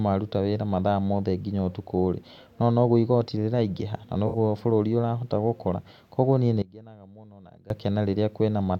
maruta wĩra mathaa mothe nginya ũtukũ rĩ, nĩ wona nogũo igooti rĩraingĩha na no ũguo bũrũri ũrahota gũkũra koguo niĩ nĩ ngenaga mũno na ngakena rĩrĩa kwĩna